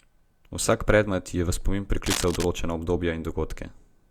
Vsak predmet ji je v spomin priklical določena obdobja in dogodke.